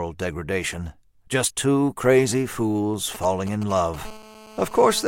degradation. Just two crazy fools falling in love. Of course, there